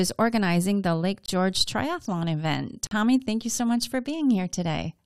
is organizing the Lake George Triathlon event. Tommy, thank you so much for being here today.